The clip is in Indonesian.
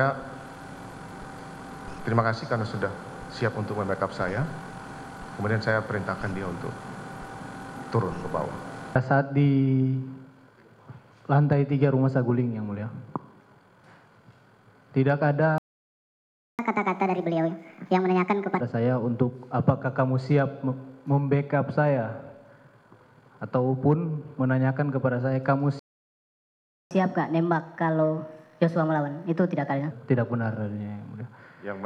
terima kasih karena sudah siap untuk membackup saya. Kemudian saya perintahkan dia untuk turun ke bawah. Saat di lantai tiga rumah Saguling yang mulia, tidak ada kata-kata dari beliau ya? yang menanyakan kepada saya untuk apakah kamu siap membackup saya ataupun menanyakan kepada saya kamu siap gak nembak kalau Joshua melawan itu tidak tidak benar adanya yang Yang